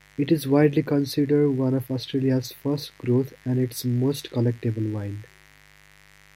It is widely considered one of Australia's "first growth" and its most collectable wine.